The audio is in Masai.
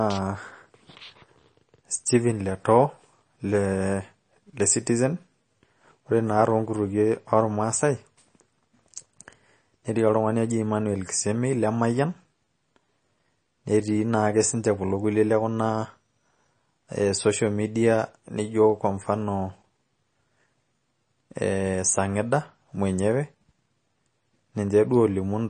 naa Stephen letoo le citizen ore naa toonkutukie ormaasay netii oltung'ani oji Emannuel kisemei le mayian netii naake sinche kulo kulie le kuna social media nijo kwa mfano Sangida mwenyewe ninje duo oolimu